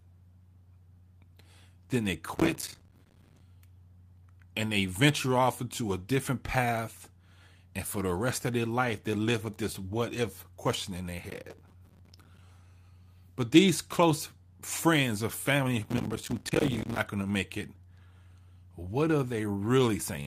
Then they quit and they venture off into a different path. And for the rest of their life, they live with this what if question in their head. But these close friends or family members who tell you you're not going to make it, what are they really saying?